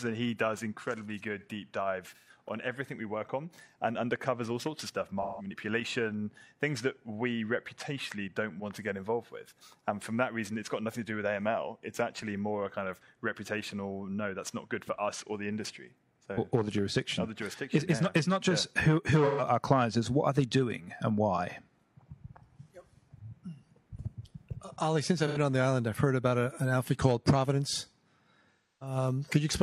and he does incredibly good deep dive on everything we work on and undercovers all sorts of stuff market manipulation, things that we reputationally don't want to get involved with. And from that reason, it's got nothing to do with AML. It's actually more a kind of reputational no, that's not good for us or the industry. So or, or, the jurisdiction. Or the jurisdiction. It's, yeah. not, it's not just yeah. who, who our clients, it's what are they doing and why. Ollie, since I've been on the island, I've heard about a, an outfit called Providence. Um, could you explain